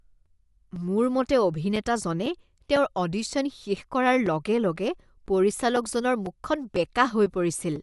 মোৰ মতে অভিনেতাজনে তেওঁৰ অডিশ্যন শেষ কৰাৰ লগে লগে পৰিচালকজনৰ মুখখন বেঁকা হৈ পৰিছিল।